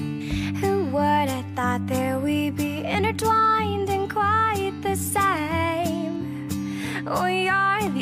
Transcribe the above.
who would have thought that we'd be intertwined and quite the same? We are the